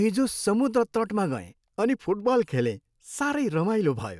हिजो समुद्र तटमा गएँ अनि फुटबल खेलेँ। साह्रै रमाइलो भयो।